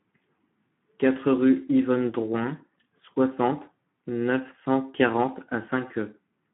quatre rue Yvonne Drouin, soixante, neuf cent quarante à Cinqueux